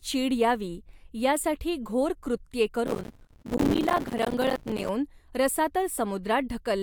चीड यावी यासाठी घोर कृत्ये करुन भूमीला घरंगळत नेऊन रसातल समुद्रात ढकलले.